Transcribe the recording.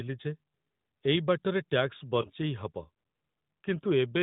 ଯେ ଏଇ ବାଟରେ ଟ୍ୟାକ୍ସ ବଞ୍ଚେଇ ହବ, କିନ୍ତୁ ଏବେ